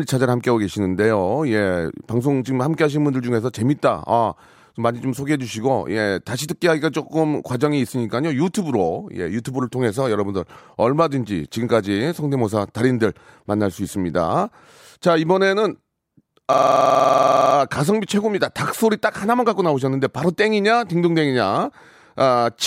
찾아 함께하고 계시는데요. 예, 방송 지금 함께 하신 분들 중에서 재밌다. 아, 좀 많이 좀 소개해 주시고, 예, 다시 듣기 하기가 조금 과정이 있으니까요. 유튜브로, 예, 유튜브를 통해서 여러분들 얼마든지 지금까지 성대모사 달인들 만날 수 있습니다. 자, 이번에는 아, 가성비 최고입니다. 닭소리 딱 하나만 갖고 나오셨는데 바로 땡이냐, 딩동댕이냐. 아,